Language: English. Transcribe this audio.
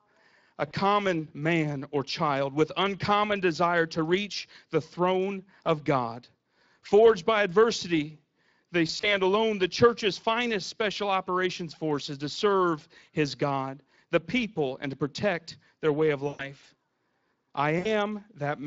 A common man or child with uncommon desire to reach the throne of God. Forged by adversity, they stand alone. The church's finest special operations forces to serve his God, the people, and to protect their way of life. I am that